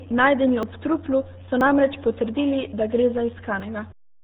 najdeni ob truplu so namreč potrdili, da gre za iskanega.